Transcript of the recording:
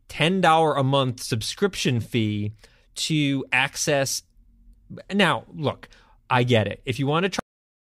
ten dollar a month subscription fee to access. Now, look, I get it. If you want to charge